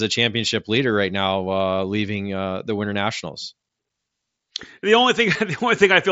the championship leader right now, uh, leaving uh, the Winter Nationals. The only thing, the only thing I feel